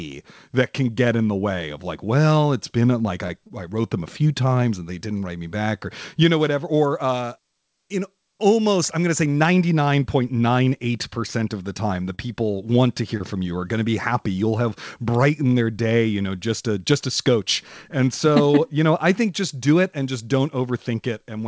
that can get in the way of like, well, it's been like I, I wrote them a few times and they didn't write me back or you know whatever or uh in almost i'm going to say 99.98% of the time the people want to hear from you are going to be happy you'll have brightened their day you know just a just a scotch and so you know i think just do it and just don't overthink it and